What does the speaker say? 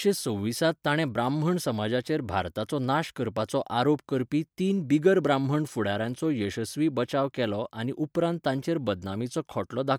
सव्वीसांत ताणें ब्राह्मण समाजाचेर भारताचो नाश करपाचो आरोप करपी तीन बिगर ब्राह्मण फुडाऱ्यांचो येसस्वी बचाव केलो आनी उपरांत तांचेर बदनामीचो खटलो दाखल